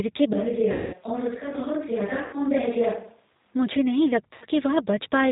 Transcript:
के बल गिरा और उसका बहुत ज्यादा ख़ून बह गया। मुझे नहीं लगता कि वह बच